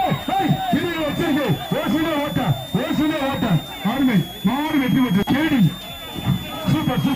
கொண்டு வச்சிருக்கு ஓசிலே ஓட்டம் ஓசிலே ஓட்டம் ஆர்மை நாலு வெற்றி பெற்று கேடி சூப்பர்